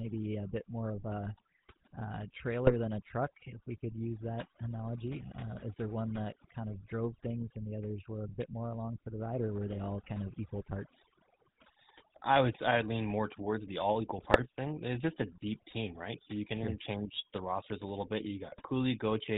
maybe a bit more of a uh, trailer than a truck, if we could use that analogy. Uh, is there one that kind of drove things and the others were a bit more along for the ride, or were they all kind of equal parts? I would I would lean more towards the all equal parts thing. It's just a deep team, right? So you can sure. interchange the rosters a little bit. You got Cooley, Gauthier,